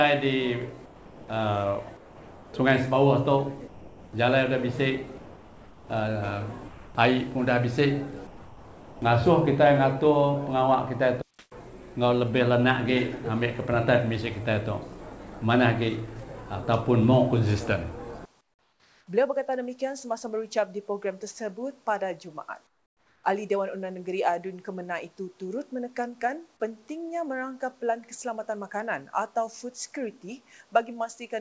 di uh, Sungai Sepawah tu, jalan sudah bisik, uh, air pun dah bisik, Ngasuh kita yang atur, pengawak kita itu. Ngau lebih lenak lagi ambil kepenatan misi kita itu. Mana lagi ataupun more konsisten. Beliau berkata demikian semasa berucap di program tersebut pada Jumaat. Ahli Dewan Undang Negeri Adun Kemena itu turut menekankan pentingnya merangka pelan keselamatan makanan atau food security bagi memastikan